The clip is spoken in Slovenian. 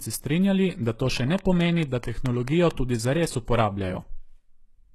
strinjali, da to še ne pomeni, da tehnologijo tudi zares uporabljajo.